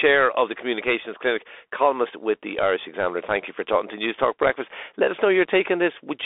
Chair of the Communications Clinic, columnist with the Irish Examiner. Thank you for talking to Newstalk Breakfast. Let us know your take on this. Would